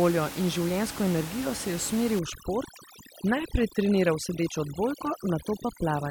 voljo in življenjsko energijo se je usmeril v šport, najprej treniral sedečo odbojko, nato pa plavanje.